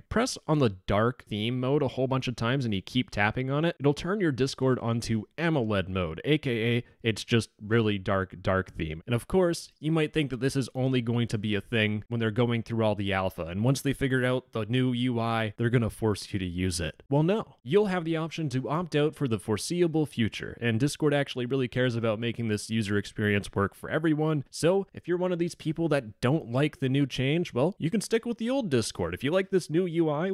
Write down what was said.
Press on the dark theme mode a whole bunch of times and you keep tapping on it. It'll turn your Discord onto AMOLED mode, aka it's just really dark, dark theme. And of course, you might think that this is only going to be a thing when they're going through all the alpha. And once they figured out the new UI, they're going to force you to use it. Well, no. You'll have the option to opt out for the foreseeable future. And Discord actually really cares about making this user experience work for everyone one. So if you're one of these people that don't like the new change, well, you can stick with the old Discord. If you like this new UI,